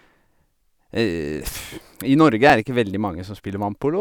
I Norge er det ikke veldig mange som spiller vannpolo.